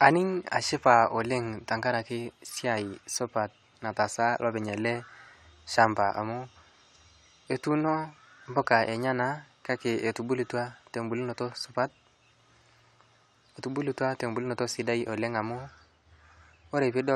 aning ashipaa oleng tankarakee siai supat nataasa lopeny alee shampaa amu etuuno mpukaa enyanaa kakee etubulutwaa tombulunutoo supat etubulutwa tembulunotoo sidai amu kore piidol